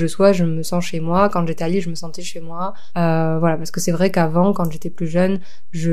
je sois, je me sens chez moi. Quand j'étais à Lille, je me sentais chez moi. Euh, voilà, parce que c'est vrai qu'avant, quand j'étais plus jeune,